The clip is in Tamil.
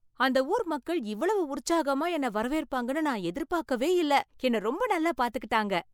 அந்த ஊர் மக்கள் இவ்வளவு உற்சாகமா என்னை வரவேற்பாங்கன்னு நான் எதிரே பாக்கல, என்னை ரொம்ப நல்லா பார்த்துக்கிட்டாங்க